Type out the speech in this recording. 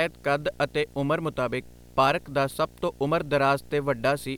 ਕੱਦ ਅਤੇ ਉਮਰ ਮੁਤਾਬਿਕ ਪਾਰਕ ਦਾ ਸਭ ਤੋ ਉਮਰ ਦਰਾਜ਼ ਤੇ ਵੱਡਾ ਸੀ